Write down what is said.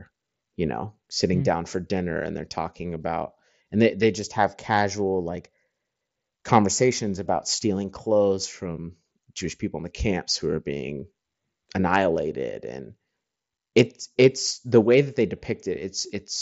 you know sitting mm-hmm. down for dinner and they're talking about and they, they just have casual like conversations about stealing clothes from jewish people in the camps who are being annihilated and it's it's the way that they depict it it's it's